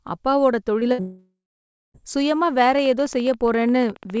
அப்பாவோட தொழில சுயமா வேற ஏதோ செய்யப் போறேன்னு வீட்ட